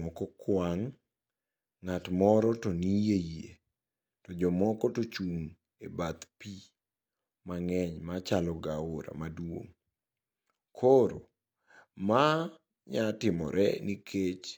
jomoko kuang', nga't moro to nie yie to jomoko tochung' badh pii mang'eny machalo gi aora maduong. Koro ma nyatimore nikech